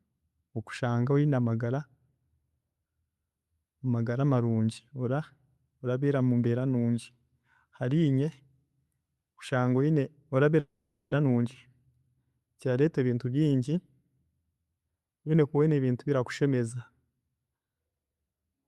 okushanga oyine amagara, amagara marungi orabeera mumbeera nungi, harinye kushanga orabeera nungi kirareetwa ebintu bingi nyine kuba oyine ebintu ebirakushemeza